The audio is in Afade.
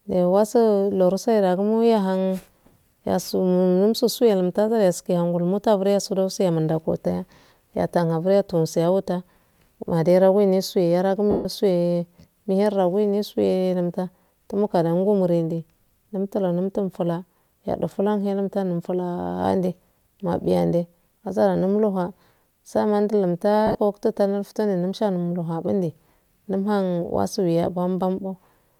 ferowaso lorusaye dagumohun yasumun msu suye hani hun muta buroyasoya munda go taya yeta nga burata goya soya wade ra go musiye meherragu musuye tumakara hum ngumri de lumtua numtum fula yadofu lahunun fulaa nte yabiyande azara num luha samansum lum haa kohofde num sha luha bunde lumham wasiha lum bambam